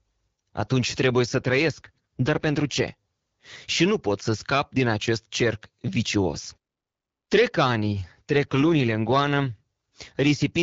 Atunci trebuie să trăiesc, dar pentru ce? Și nu pot să scap din acest cerc vicios. Trec ani, trec lunile în goană, risipiți